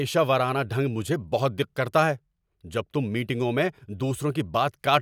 پیشہ ورانہ ڈھنگ مجھے بہت دق کرتا ہے جب تم میٹنگوں میں دوسروں کی بات کاٹ